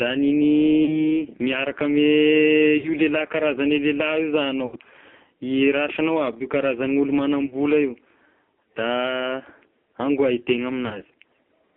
haniny miaraka ame lelahy karazagn'ny lelahy za agnao, iarasagnao aby io karazan'olo manam-bola io, da angohay e tegna aminazy.